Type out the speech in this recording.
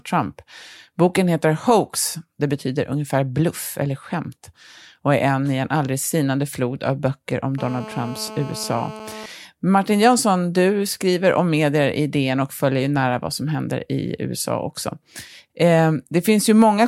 Trump. Boken heter Hoax. Det betyder ungefär bluff eller skämt och är en i en aldrig sinande flod av böcker om Donald Trumps USA. Martin Jansson, du skriver om medier i DN och följer ju nära vad som händer i USA också. Eh, det finns ju många